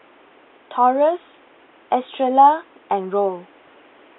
Taurus Estrella and Roll